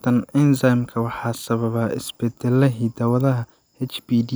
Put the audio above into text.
enzymka waxaa sababa isbeddellada hidda-wadaha HPD.